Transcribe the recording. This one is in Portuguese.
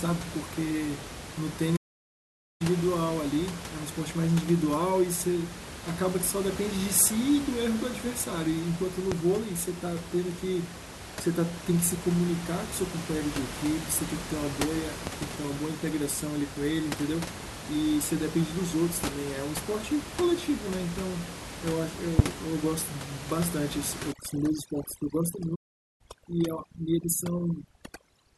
sabe? Porque no tênis individual ali, é um esporte mais individual e você acaba que só depende de si e do erro do adversário. E Enquanto no vôlei você tá tendo que você tá, tem que se comunicar com seu companheiro de equipe, você tem que ter uma boa, tem que ter uma boa integração ali com ele, entendeu? E você depende dos outros também. É um esporte coletivo, né? Então, eu acho, eu, eu gosto bastante. Isso- eu- são dois esportes que eu gosto muito e, ó, e eles são